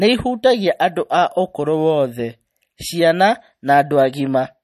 Nĩ ĩhutagia andũ a ũkũrũ wothe, ciana na andũ agima.